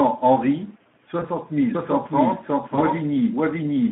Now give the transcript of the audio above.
Henri, soixante mille cent trente Wavignies